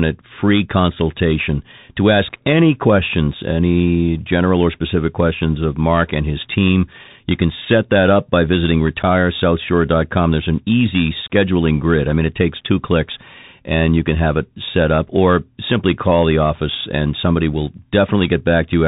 minute free consultation to ask any questions, any general or specific questions of Mark and his team. You can set that up by visiting retiresouthshore.com. There's an easy scheduling grid. I mean, it takes two clicks and you can have it set up, or simply call the office, and somebody will definitely get back to you